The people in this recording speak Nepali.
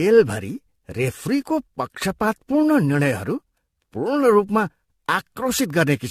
खेलभरि रेफ्रीको पक्षपातपूर्ण निर्णयहरू पूर्ण रूपमा आक्रोशित गर्ने